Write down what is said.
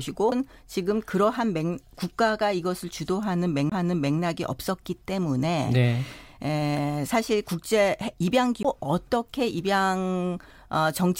것이고 지금 그러한 맥, 국가가 이것을 주도하는 맥락이 없었기 때문에 네. 에, 사실 국제 입양 빼고 어떻게 입양 어, 정책을